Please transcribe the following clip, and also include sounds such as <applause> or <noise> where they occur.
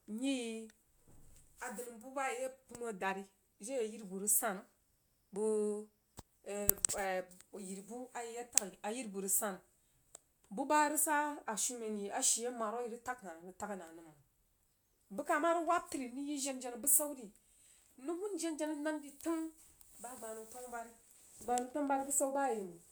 n yiyi adənibu ba iye pəm deri jiri a yiribu rəg san bəg <hesitation> bu <noise> ayi ya taghi <noise> ayiri bu rəg san. Buba arəg sa shumen a shii amaru a irəg tag hah rəg tag nəm məng bəg kah ma rəg wab təri n rəg yi jena jena bəsauri nrəg hun jena jena nan dəi təng ba gba nəu tanubori, bəg gba nəu tanu bari bəsau bayei nəng.